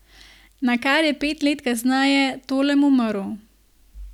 Nakar je pet let kasneje Tolem umrl.